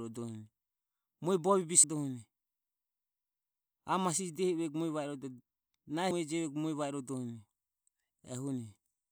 rodoho mue bovie bise rodoho ae masije dehi uvego mue va i rodohuni nahi mue jevego va i rodohuni ehuni,